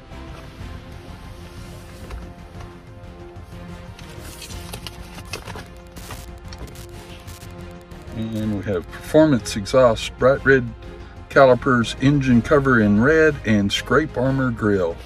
And we have performance exhaust, bright red calipers, engine cover in red, and scrape armor grill.